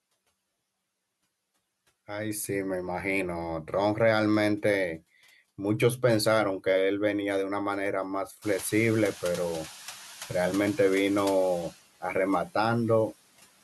Ay, sí, me imagino. Trump realmente, muchos pensaron que él venía de una manera más flexible, pero realmente vino arrematando